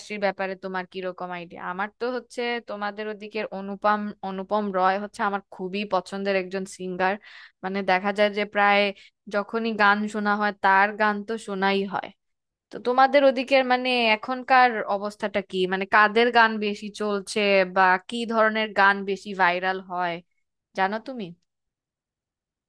ব্যাপারে তোমার কিরকম আইডিয়া আমার তো হচ্ছে তোমাদের ওদিকের অনুপম অনুপম রয় হচ্ছে আমার খুবই পছন্দের একজন সিঙ্গার মানে দেখা যায় যে প্রায় যখনই গান শোনা হয় তার গান তো শোনাই হয় তো তোমাদের ওদিকের মানে এখনকার অবস্থাটা কি মানে কাদের গান বেশি চলছে বা কি ধরনের গান বেশি ভাইরাল হয় জানো তুমি